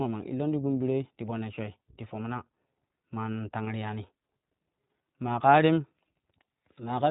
man illan ti gum birai ti po neshshoi ti fomina man tang riyani. Maa ƙaa tem maa ka